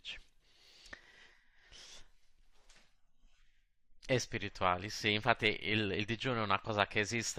E spirituali, sì, infatti il, il digiuno è una cosa che esiste